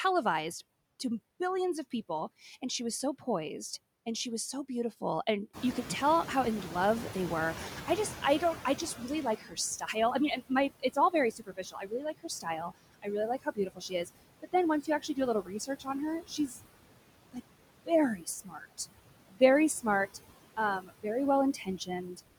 televised to billions of people. And she was so poised and she was so beautiful and you could tell how in love they were i just i don't i just really like her style i mean my it's all very superficial i really like her style i really like how beautiful she is but then once you actually do a little research on her she's like very smart very smart um, very well intentioned